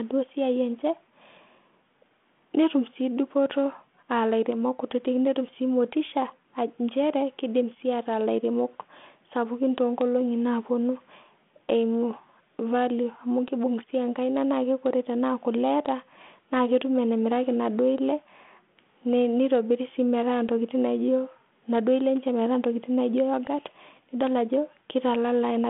enaduo siai enche netum sii dupoto alairemok kutitik netum sii motisha nchere kidim sii ataa ilairemok sapukin tonkolong'i naponu eimu value amu kibung sii enkaina naa keku ore tenaa kule eeta na ketum enemiraki inadoi ile nei neitobiri sii metaa intokitin naijio naduo ile enche metaa intokitin naijio yoghurt nidol ajo kitalala